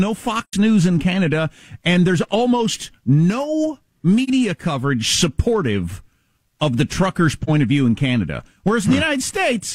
no Fox News in Canada, and there's almost no media coverage supportive of the trucker's point of view in Canada. Whereas in the United States,